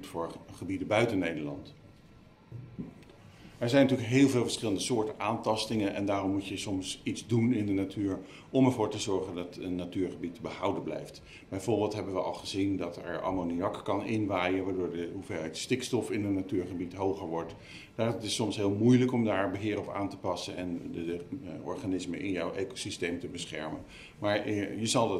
voor gebieden buiten Nederland. Er zijn natuurlijk heel veel verschillende soorten aantastingen en daarom moet je soms iets doen in de natuur om ervoor te zorgen dat een natuurgebied behouden blijft. Bijvoorbeeld hebben we al gezien dat er ammoniak kan inwaaien, waardoor de hoeveelheid stikstof in een natuurgebied hoger wordt. Nou, het is soms heel moeilijk om daar beheer op aan te passen en de, de, eh, organismen in jouw ecosysteem te beschermen. Maar eh, je zal dat